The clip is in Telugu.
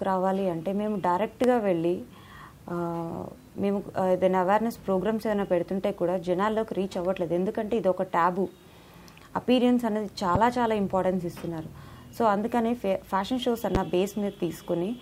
తీసుకురావాలి అంటే మేము డైరెక్ట్గా వెళ్ళి మేము ఏదైనా అవేర్నెస్ ప్రోగ్రామ్స్ ఏమైనా పెడుతుంటే కూడా జనాల్లోకి రీచ్ అవ్వట్లేదు ఎందుకంటే ఇది ఒక ట్యాబు అపీరియన్స్ అనేది చాలా చాలా ఇంపార్టెన్స్ ఇస్తున్నారు సో అందుకని ఫ్యాషన్ షోస్ అన్న బేస్ మీద తీసుకొని